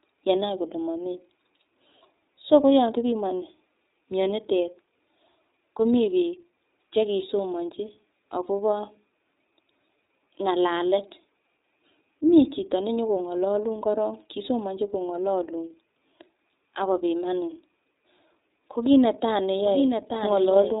yenai kole momii so ko yon kipimoni mionitet kepimoni bik chekisomonchi akobo ngalalet. Mii chito nenyokongololun korong kosomonchi kongololun ak kopimani, ko kit netai neyoe kongololun